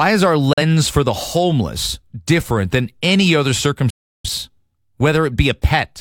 Why is our lens for the homeless different than any other circumstance? Whether it be a pet,